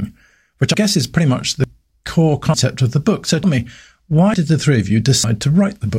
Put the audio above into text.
which I guess is pretty much the core concept of the book. So tell me, why did the three of you decide to write the